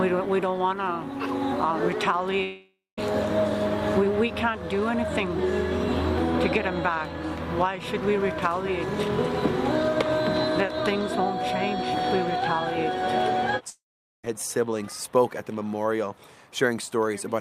We don't, we don't want to uh, retaliate. We, we can't do anything to get him back. Why should we retaliate? That things won't change if we retaliate. Whitehead's siblings spoke at the memorial, sharing stories about